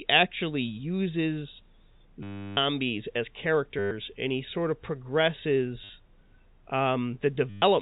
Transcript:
actually uses the zombies as characters and he sort of progresses um, the development